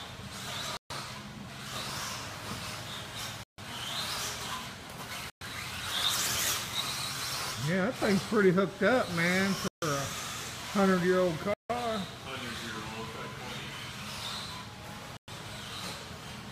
Yeah, that thing's pretty hooked up, man, for a Hundred year old car. Hundred year